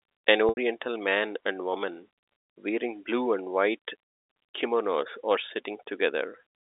An Oriental man and woman wearing blue and white kimonos are sitting together.